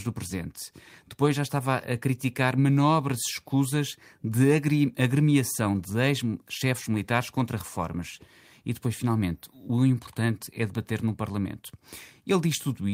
do presente. Depois já estava a criticar manobras escusas de agremiação de ex-chefes militares contra reformas e depois, finalmente, o importante é debater no Parlamento. Ele diz tudo